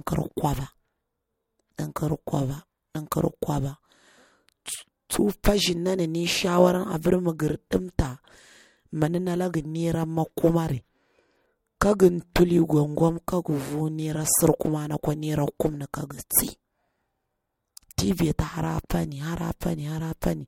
mdimkirir kwaba mdikirir kwaba, mdikirir kwaba, tsu pazhirna nani shawarar abir mi gir dimta mi adi nalangi nair makumari ka ngi tuli gwamgwan kagi vu naira surkumari naira kum ka gi tsi, ti beti hara pani hara pani hara pani